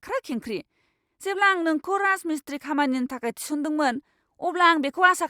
खेंख्रि। जेब्ला आं नोंखौ राजमिस्ट्रि खामानिनि थाखाय थिसनदोंमोन, अब्ला आं बेखौ आसा